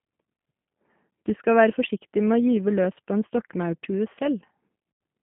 - Du skal være forsiktig med å gyve løs på en stokkmaurtue selv.